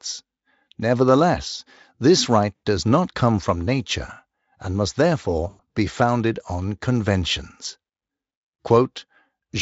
Nevertheless, this right does not come from nature and must therefore be founded on conventions. Quote,